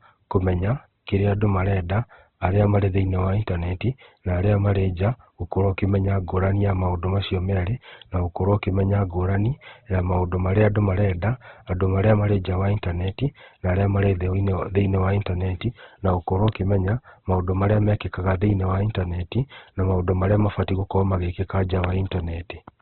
kũmenya kĩrĩa andũ mareka arĩa marĩ thĩinĩ wa intaneti na arĩa marĩa nja, ũkorwo ũkĩmenya ngũrani ya maũndũ macio merĩ na gũkorwo ũkĩmenya ngũrani ya maũndũ marĩa andũ marenda, andũ arĩa marĩ nja wa intaneti na thĩini wa intaneti na gũkorwo ũkĩmenya maũndũ marĩa mekĩkaga thĩinĩ intaneti na maũndũ marĩa magĩrĩirwo nĩ gwĩkĩka nja wa intaneti.